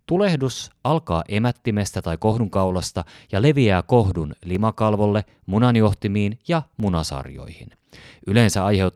Tulehdus alkaa emättimestä tai kohdunkaulasta ja leviää kohdun limakalvolle, munanjohtimiin ja munasarjoihin. Yleensä